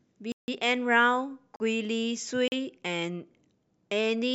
B N Rao Gwee Li Sui and Aini